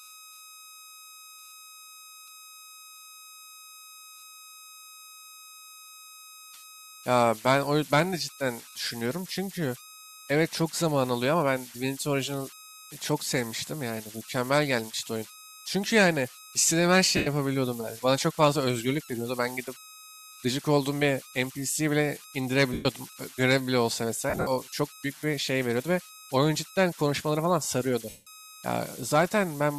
Ya ben o, ben de cidden düşünüyorum çünkü evet çok zaman alıyor ama ben Divinity Original e, çok sevmiştim yani mükemmel gelmişti oyun. Çünkü yani istediğim her şeyi yapabiliyordum neredeyse. Bana çok fazla özgürlük veriyordu. Ben gidip gıcık olduğum bir NPC'yi bile indirebiliyordum. Ö- Görev bile olsa vesaire. O çok büyük bir şey veriyordu ve oyun cidden konuşmaları falan sarıyordu. Ya zaten ben